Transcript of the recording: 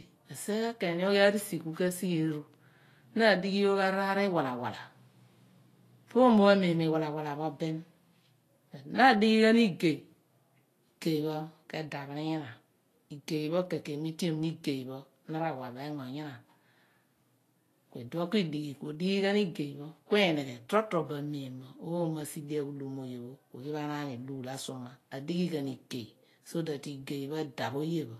resighe ghan ken oghia risigh ku ke sighe eeru na adughi yogh ghan raar iwalawala po oomo pho amem mo iwalawala po oomo pho amen mo iwalawala po oomo pho amem mo iwalawala pho bin na adighi ghan igey pho kemitteen ken igey pho na ra wa bo engo nyina ku uduon ku udighi ku odighi ghan igey pho ku inighi ku odighi ghan igey pho ku inighe totrobo amen mo oomo asidio aghudum oye pho oye ma ana ani dughul asama adughi ghan igey so that igey pho oye pho.